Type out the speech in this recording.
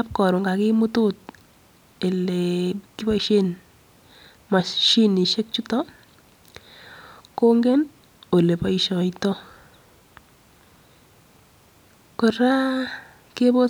karon kakimut agot, ele kiboishen mashinishek chutok, kongen oke boishoitoi. Kora kebosei